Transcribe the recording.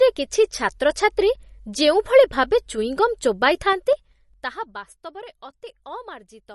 କିଛି ଛାତ୍ରଛାତ୍ରୀ ଯେଉଁଭଳି ଭାବେ ଚୁଇଙ୍ଗମ୍ ଚୋବାଇଥାନ୍ତି, ତାହା ବାସ୍ତବରେ ଅତି ଅମାର୍ଜିତ।